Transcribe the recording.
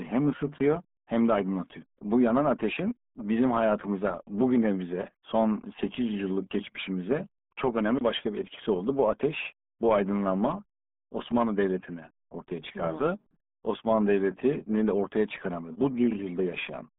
hem ısıtıyor hem de aydınlatıyor. Bu yanan ateşin bizim hayatımıza, bugünümüze, son 800 yıllık geçmişimize çok önemli başka bir etkisi oldu. Bu ateş, bu aydınlanma Osmanlı Devleti'ni ortaya çıkardı. Hı. Osmanlı Devleti'ni de ortaya çıkaran bu yüzyılda yaşayan,